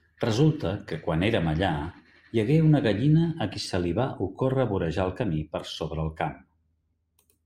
Resulta que, quan érem allà, hi hagué una gallina a qui se li va ocórrer vorejar el camí per sobre el camp.